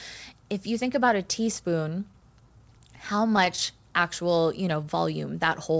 If you think about a teaspoon, how much actual, you know, volume that